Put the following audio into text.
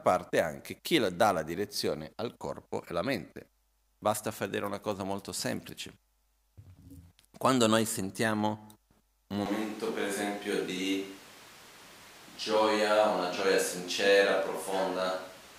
parte anche chi dà la direzione al corpo è la mente. Basta vedere una cosa molto semplice. Quando noi sentiamo un momento per esempio di gioia, una gioia sincera, profonda,